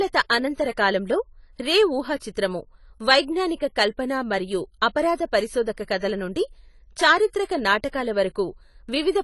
అనంతర కాలంలో, రే ఊహాచిత్రము, వైజ్ఞానిక కల్పన మరియు అపరాధ పరిశోధక కథల నుండి చారిత్రక నాటకాల వరకు వివిధ